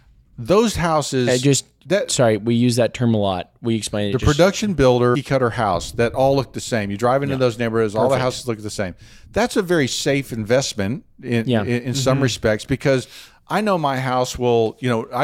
those houses I just that sorry, we use that term a lot. We explain it. the just- production builder cutter house that all look the same. You drive into yeah. those neighborhoods, Perfect. all the houses look the same. That's a very safe investment in yeah. in, in mm-hmm. some respects because I know my house will, you know, I